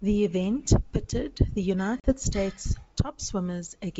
The event pitted the United States' top swimmers